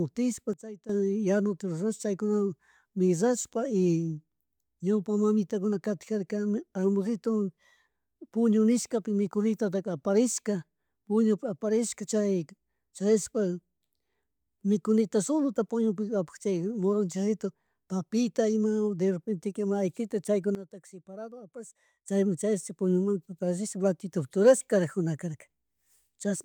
mutishpa cahyta yanuta rurashpa chaykunawan mishashpa y ñawpa mamitakunaka katijarka almollituwan puñu nishkapi mikunitata aparishka, puñupi aparishka chayka chayashpa mikunitasolota puñupi apak chay papita, ima derrepente ima chaykunataka separado apash chaymun chayash tallish platitupi churash karajunakarka chashna